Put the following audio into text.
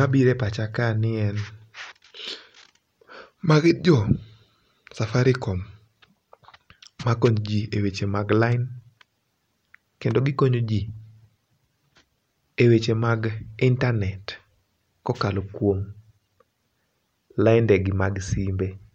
bire pacha ka ni en, magi jo Safaricom makonyo jii eweche mag line kendo gikonyo jii eweche mag internet kokalo kuoma lainde gi mag simbe.